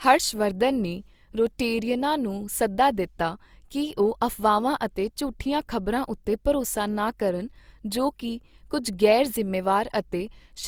ਹਰਸ਼ ਵਰਧਨ ਨੇ ਰੋਟੇਰੀਅਨਾਂ ਨੂੰ ਸੱਦਾ ਦਿੱਤਾ ਕਿ ਉਹ ਅਫਵਾਹਾਂ ਅਤੇ ਝੂਠੀਆਂ ਖ਼ਬਰਾਂ ਉੱਤੇ ਭਰੋਸਾ ਨਾ ਕਰਨ ਜੋ ਕਿ ਕੁਝ ਗ਼ੈਰ ਜ਼ਿੰਮੇਵਾਰ ਅਤੇ